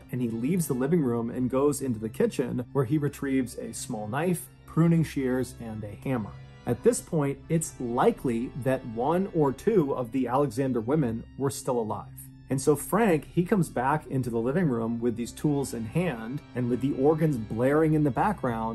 and he leaves the living room and goes into the kitchen where he retrieves a small knife, pruning shears, and a hammer. At this point, it's likely that one or two of the Alexander women were still alive. And so Frank, he comes back into the living room with these tools in hand, and with the organs blaring in the background,